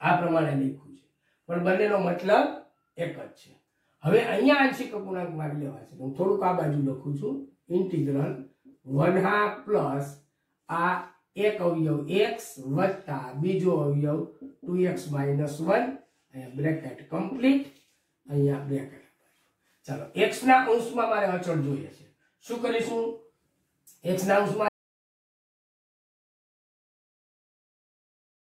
આ પ્રમાણે લખ્યું છે પણ બંનેનો મતલબ એક જ છે હવે અહીંયા આંશિક અપૂર્ણાંક મારી લેવા છે હું થોડુંક આ બાજુ લખું છું ઇન્ટિગ્રલ વન હાફ પ્લસ આ એક અવયવ એક્સ વત્તા બીજો અવયવ ટુ એક્સ માઇનસ વન અહીંયા બ્રેકેટ કમ્પ્લીટ અહીંયા બ્રેકેટ ચાલો એક્સના અંશમાં મારે અચળ જોઈએ છે શું કરીશું એક્સ ના અંશમાં